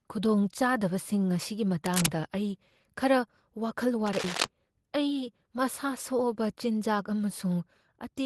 ꯈꯨꯗꯣꯡꯆꯥꯗꯕꯁꯤꯡ ꯑꯁꯤꯒꯤ ꯃꯇꯥꯡꯗ ꯑꯩ ꯈꯔ ꯋꯥꯈꯜ ꯋꯥꯔꯛꯏ, ꯑꯩ ꯃꯁꯥ ꯁꯣꯛꯑꯕ ꯆꯤꯟꯖꯥꯛ ꯑꯃꯁꯨꯡ